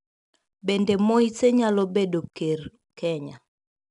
Bende Moise nyalo bedo ker Kenya?